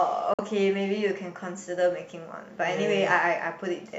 okay maybe you can consider making one but anyway I I I put it